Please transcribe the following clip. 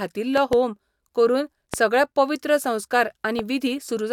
घातिल्लो होम करून सगळे पवित्र संस्कार आनी विधी सुरू